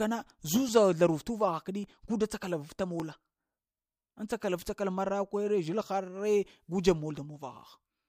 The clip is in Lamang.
na zuza zlarov t'uvahah kəɗi gu da tsakala vafta mola ŋ tsakalavafta mara kwa re ghil ha re gu dzeb mola da muvahaha